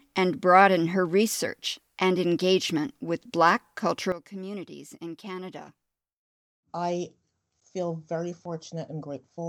and broaden her research and engagement with Black cultural communities in Canada. I feel very fortunate and grateful